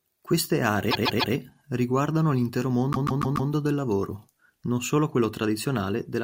Queste aree riguardano l'intero mondo del lavoro, non solo quello tradizionale della